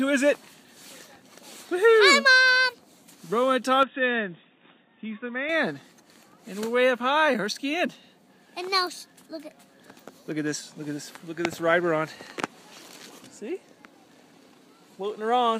Who is it? Hi, Mom! Rowan Thompson. He's the man. And we're way up high. We're skiing. And now, look at... Look at this. Look at this. Look at this ride we're on. See? Floating around.